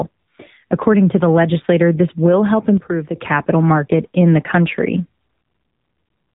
According to the legislator, this will help improve the capital market in the country.